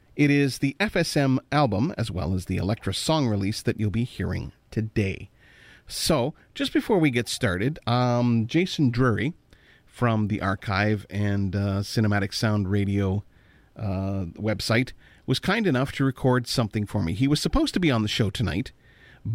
It is the FSM album, as well as the Elektra song release, that you'll be hearing today. So, just before we get started, um, Jason Drury from the Archive and uh, Cinematic Sound Radio uh, website was kind enough to record something for me. He was supposed to be on the show tonight,